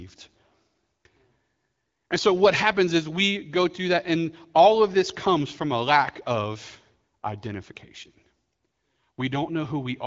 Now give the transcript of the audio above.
And so what happens is we go through that, and all of this comes from a lack of identification. We don't know who we